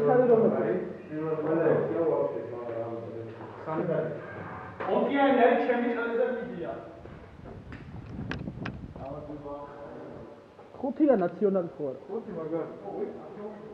ვიჩქარი რომ მოგდი მე რა ხუთია ნაციონალი ხო არა ხუთი მაგარი